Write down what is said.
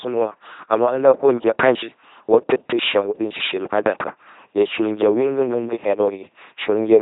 səm wa, amma ənda ko ngya ka nji, o təttə shanguɗu nji shil a da ka, ya chul ngya wi ngəngə ngə hyelləu i. Chul ngya